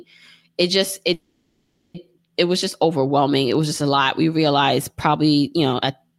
it just it it was just overwhelming. It was just a lot. We realized probably, you know, at